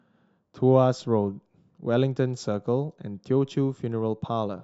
Tuas Road Wellington Circle and Teochew Funeral Parlour